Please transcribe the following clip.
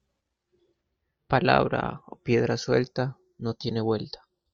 Palabra o piedra suelta, no tiene vuelta.